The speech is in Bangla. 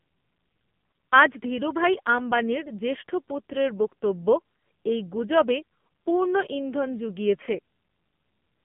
আজ, ধীরুভাই, অম্বানীর জ্যেষ্ঠ পুত্রের বক্তব্য, এই গুজবে পূর্ণ ইন্ধন জুগিয়েছে